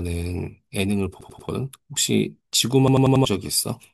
예능을 보고 있거든. 혹시 지구마블 본 적 있어?